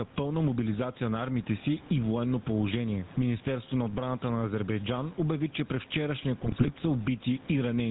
пълна мобилизация на армите си и военно положение. Министерството на отбраната на Азербайджан обяви, че през вчерашния конфликт са убити и ранени